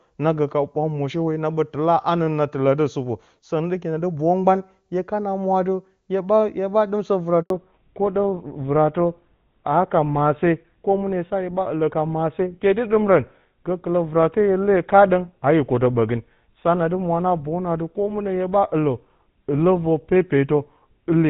na gə ɓwa moshəwe na ɓə tɨla hanə na tɨlə də sɨpo sɨng ɗɨki na ɗɨ bow mban hye ka na ma atiɨ hye ɓa hye ɓa dɨm sɨ vɨratə koɗə vɨratə a ka mase koh mɨnə hye sa hye ɓa ilə ka mase te də ɗɨmrən gəkələ vɨrate kaɗɨng a yə ko tə ɓəgən sa na dɨ mo ɓa boyəwnə koh mɨnə hya ɨlə ɨlə və pepetə ɨle